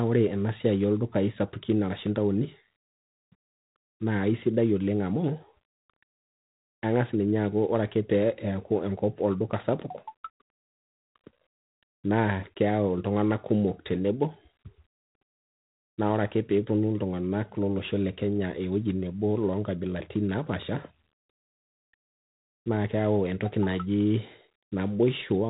ore ena siai oldukai sapukin arashu ntaoni naa isidan oleng' amu ,ore ninye pee engas enkop aaku olduka sapuk, naa keyau iltung'anak kumok tenebo ,naa ore ake pee eponu iltung'anak lo losho le kenya eweji nebo loonkabilaritin naapaasha naa keyau entoki naji naboisho